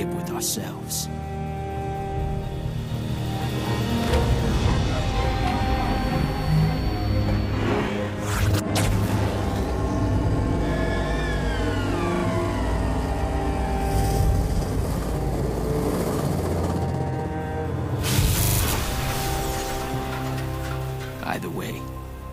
with ourselves. Either way,